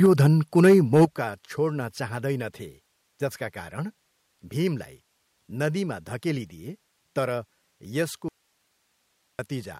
दुर्योधन कुनै मौका छोड्न चाहँदैनथे जसकारण भीमलाई नदीमा धकेलिदिए तर यसको नतिजा